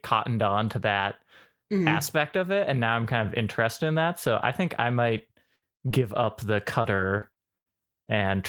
cottoned on to that mm-hmm. aspect of it, and now I'm kind of interested in that. So I think I might give up the cutter and